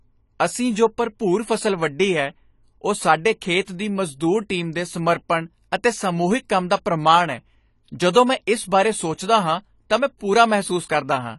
ਅਸੀਂ ਜੋ ਭਰਪੂਰ ਫ਼ਸਲ ਵੱਢੀ ਹੈ, ਉਹ ਸਾਡੇ ਖੇਤ ਦੀ ਮਜ਼ਦੂਰ ਟੀਮ ਦੇ ਸਮਰਪਣ ਅਤੇ ਸਮੂਹਿਕ ਕੰਮ ਦਾ ਪ੍ਰਮਾਣ ਹੈ। ਜਦੋਂ ਮੈਂ ਇਸ ਬਾਰੇ ਸੋਚਦਾ ਹਾਂ ਤਾਂ ਮੈਂ ਪੂਰਾ ਮਹਿਸੂਸ ਕਰਦਾ ਹਾਂ।